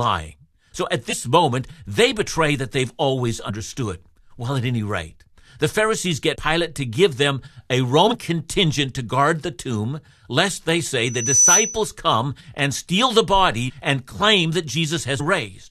lying. So at this moment, they betray that they've always understood. Well, at any rate, the Pharisees get Pilate to give them a Roman contingent to guard the tomb, lest they say the disciples come and steal the body and claim that Jesus has raised.